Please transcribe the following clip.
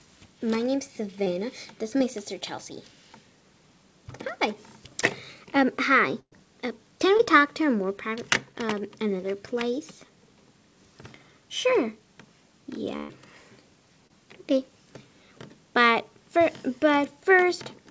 My name's Savennah. This is my sister, Chelsea. Hi. Um, hi. Can we talk to her more private, um, another place? Sure. Yeah. Okay. But for but first,